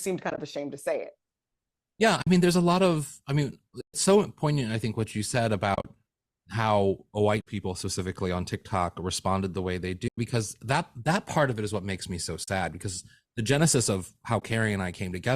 seemed kind of ashamed to say it. Yeah, I mean, there's a lot of, I mean, it's so poignant. I think what you said about how white people specifically on TikTok responded the way they do because that that part of it is what makes me so sad because the genesis of how Kerri and I came together